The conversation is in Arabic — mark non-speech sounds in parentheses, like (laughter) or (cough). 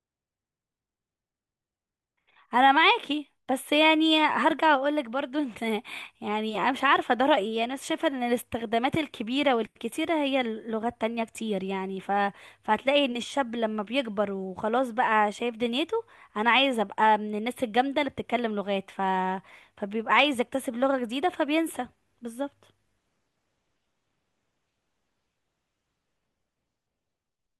أنا معاكي بس يعني هرجع أقولك برضو إن (laughs) يعني أنا مش عارفة ده رأيي أنا شايفة إن الاستخدامات الكبيرة والكتيرة هي لغات تانية كتير يعني ف... فهتلاقي إن الشاب لما بيكبر وخلاص بقى شايف دنيته أنا عايز أبقى من الناس الجامدة اللي بتتكلم لغات ف... فبيبقى عايز يكتسب لغة جديدة فبينسى بالظبط